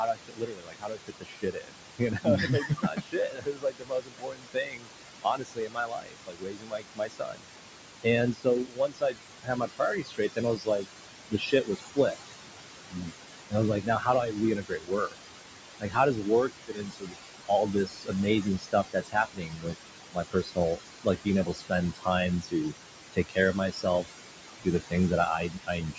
how do I fit? Literally, like, how do I fit the shit in? You know, it's like it's not shit. This is like the most important thing, honestly, in my life, like raising my my son. And so once I had my priorities straight, then I was like, the shit was flipped, mm. and I was like, now how do I reintegrate work? Like, how does work fit into all this amazing stuff that's happening with my personal, like being able to spend time to take care of myself, do the things that I I